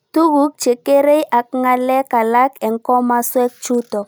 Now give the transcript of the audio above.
Tuguk che kerei ak ng'alek alak eng' komaswek chutok